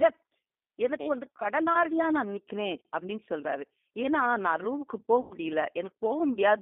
டெப்ட் எனக்கு வந்து கடனாளியா நான் நிக்கிறேன் அப்படின்னு சொல்றாரு ஏன்னா நான் ரூமுக்கு போக முடியல எனக்கு போக முடியாது